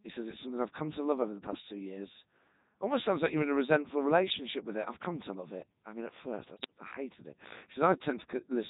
he says, It's something I've come to love over the past two years. Almost sounds like you're in a resentful relationship with it. I've come to love it. I mean, at first, I, I hated it. He says, I tend to c- listen